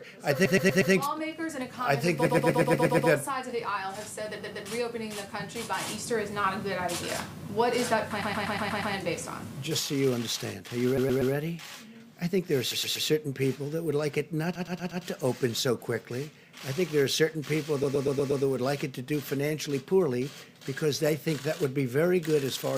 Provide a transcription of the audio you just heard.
sir, I think, lawmakers and economists on both that, sides of the aisle have said that reopening the country by Easter is not a good idea. What is that plan based on? Just so you understand. Are you ready? I think there are certain people that would like it not to open so quickly. I think there are certain people that would like it to do financially poorly because they think that would be very good as far